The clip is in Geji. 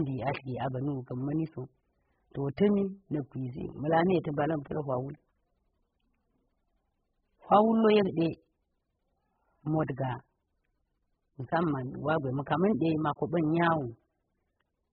dii atl ge ba̱ nuka̱nni so. To ta̱mi na̱k gwisi ma̱ lami ɗe ta̱ mbala̱n pa̱l hwa wul. Hwa wul wo yek ɗe motgaa musamman nwa gwe ma̱ kama̱n ɗe ma koɓa̱n nya wu,